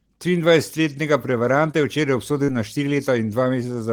Triindvajsetletnega prevaranta je včeraj obsodil na štiri leta in dva meseca